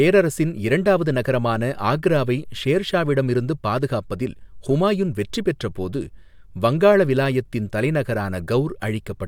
பேரரசின் இரண்டாவது நகரமான ஆக்ராவை ஷேர் ஷாவிடமிருந்து பாதுகாப்பதில் ஹுமாயூன் வெற்றி பெற்றபோது, வங்காள விலாயத்தின் தலைநகரான கவுர் அழிக்கப்பட்டது.